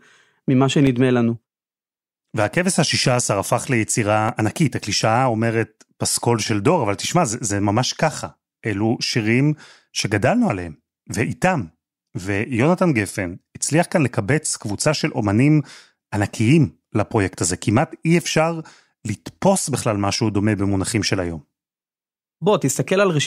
ממה שנדמה לנו. והכבש השישה עשר הפך ליצירה ענקית, הקלישאה אומרת פסקול של דור, אבל תשמע, זה, זה ממש ככה. אלו שירים שגדלנו עליהם, ואיתם. ויונתן גפן הצליח כאן לקבץ קבוצה של אומנים ענקיים לפרויקט הזה. כמעט אי אפשר לתפוס בכלל משהו דומה במונחים של היום. בוא, תסתכל על